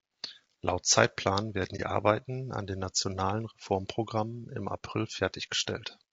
Laut Zeitplan werden die Arbeiten an den Nationalen Reformprogrammen im April fertiggestellt.